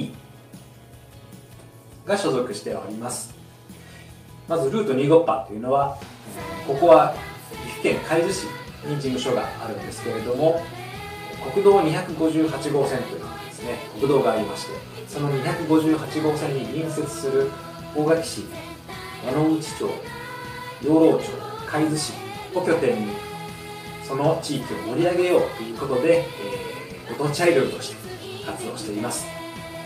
が所属しておりますまずルート2ゴッパーというのはここは岐阜県海津市に事務所があるんですけれども国道258号線というですね国道がありましてその258号線に隣接する大垣市矢野内町養老町海津市を拠点にその地域を盛り上げようということで、えー、ご当地アイドルとして活動しています